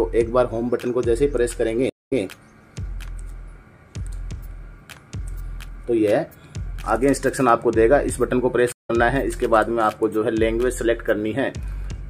तो एक बार home button को जैसे ही प्रेस करेंगे तो यह आगे इंस्ट्रक्शन आपको देगा इस बटन को प्रेस करना है इसके बाद में आपको जो है लैंग्वेज सेलेक्ट करनी है